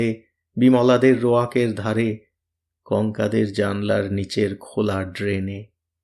বিমলাদের রোয়াকের ধারে কঙ্কাদের জানলার নিচের খোলা ড্রেনে